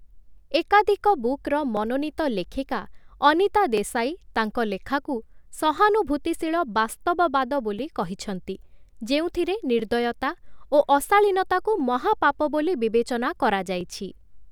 ଏକାଧିକ ବୁକର୍‌ ମନୋନୀତ ଲେଖିକା 'ଅନିତା ଦେଶାଈ', ତାଙ୍କ ଲେଖାକୁ 'ସହାନୁଭୂତିଶୀଳ ବାସ୍ତବବାଦ' ବୋଲି କହିଛନ୍ତି, ଯେଉଁଥିରେ ନିର୍ଦ୍ଦୟତା ଓ ଅଶାଳୀନତାକୁ ମହାପାପ ବୋଲି ବିବେଚନା କରାଯାଇଛି ।